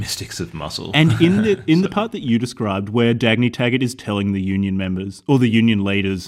Mystics of muscle. And in the in so. the part that you described, where Dagny Taggart is telling the union members or the union leaders,